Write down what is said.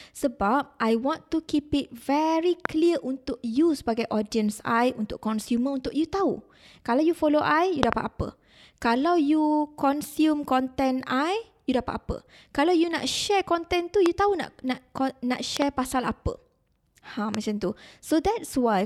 sebab I want to keep it very clear untuk you sebagai audience I, untuk consumer, untuk you tahu. Kalau you follow I, you dapat apa? Kalau you consume content I, you dapat apa? Kalau you nak share content tu, you tahu nak nak nak share pasal apa? Ha macam tu. So that's why